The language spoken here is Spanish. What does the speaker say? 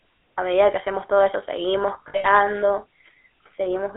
a medida que hacemos todo eso seguimos creando seguimos